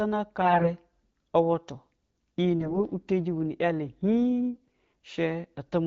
kara butu iyi na bu utzji